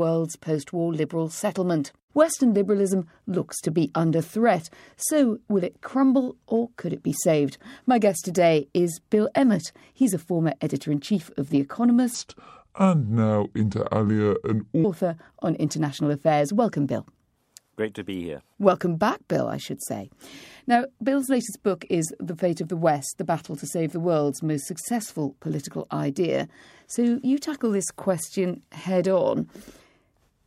world's post war liberal settlement. Western liberalism looks to be under threat. So, will it crumble or could it be saved? My guest today is Bill Emmott. He's a former editor in chief of The Economist and now, inter alia, an author on international affairs. Welcome, Bill. Great to be here. Welcome back, Bill, I should say. Now, Bill's latest book is The Fate of the West The Battle to Save the World's Most Successful Political Idea. So, you tackle this question head on.